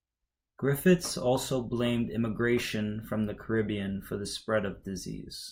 Griffiths also blamed immigration from the Caribbean for the spread of disease.